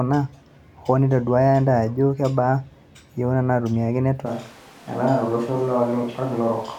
kuna, hoo, neitoduaya ake ajo kebaa eyiuna natumiaki, netwak nalelek tolosho lolkila orok.